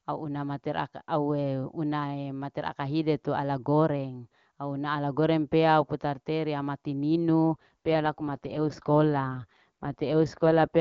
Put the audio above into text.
au una mater aue unae mater akahide tu ala goreng auuna ala goreng pea au putar te rea mati minum pea laku mati eu skola mati eu skola pea